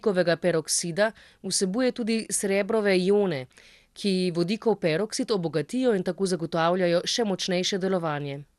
vodikovega peroksida vsebuje tudi srebrove ione, ki vodikov peroksid obogatijo in tako zagotavljajo še močnejše delovanje.